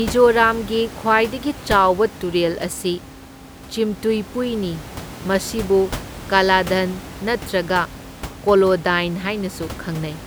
ꯃꯤꯖꯣꯔꯥꯝꯒꯤ ꯈ꯭ꯋꯥꯏꯗꯒꯤ ꯆꯥꯎꯕ ꯇꯨꯔꯦꯜ ꯑꯁꯤ ꯆꯤꯝꯇꯨꯏꯄꯨꯏꯅꯤ, ꯃꯁꯤꯕꯨ ꯀꯂꯗꯟ ꯅꯠꯇ꯭ꯔꯒ ꯀꯣꯂꯣꯗꯥꯏꯟ ꯍꯥꯏꯅꯁꯨ ꯈꯪꯅꯩ꯫